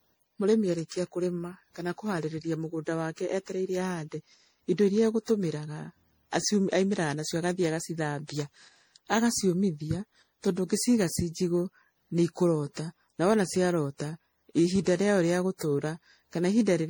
Mũrĩmi arĩkia kũrĩma, kana kũharĩrĩria mũgũnda wake etereire ahande, indo irĩa agũtũmĩraga aimĩraga nacio agathiĩ agacithambia. Agaciũmithia, tondũ ũngĩciga ci njigũ, nĩ ikũrota. Na wona ciarota, ihinda rĩa yo rĩa gũtũũra, kana ihinda irĩa